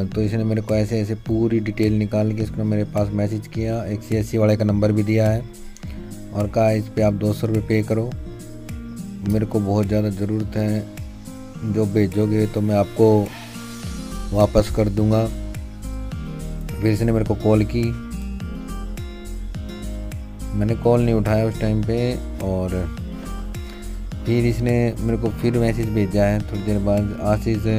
तो इसने मेरे को ऐसे ऐसे पूरी डिटेल निकाल के इसको मेरे पास मैसेज किया एक सी वाले का नंबर भी दिया है और कहा इस पर आप दो सौ रुपये पे करो मेरे को बहुत ज़्यादा ज़रूरत है जो भेजोगे तो मैं आपको वापस कर दूँगा फिर इसने मेरे को कॉल की मैंने कॉल नहीं उठाया उस टाइम पे और फिर इसने मेरे को फिर मैसेज भेजा है थोड़ी देर बाद आशीष